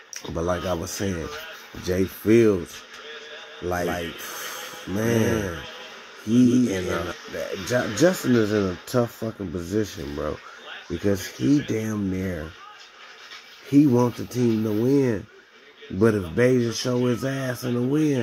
But like I was saying, Jay Fields, like, man, he in a Justin is in a tough fucking position, bro, because he damn near he wants the team to win. But if Bagent show his ass in the win,